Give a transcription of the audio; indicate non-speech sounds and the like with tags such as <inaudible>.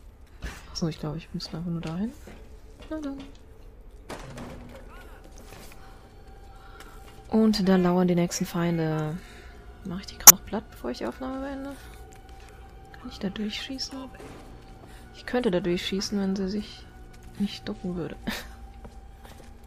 Achso, ich glaube, ich muss einfach nur dahin. Na dann. Und da lauern die nächsten Feinde. Mache ich die gerade noch platt, bevor ich die Aufnahme beende? Kann ich da durchschießen? Ich könnte da durchschießen, wenn sie sich nicht ducken würde. <laughs>